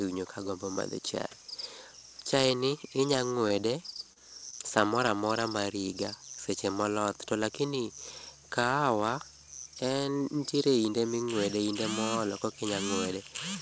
owinjo kagombo madho chai. Chai ni inya ngwede samoro amora mar higa seche ma oloth to lakini kahawa nitie inde mingwede inde ma oloth to lakini kahawa en nitiere inde mingwede inde ma oolo koka inya ngwede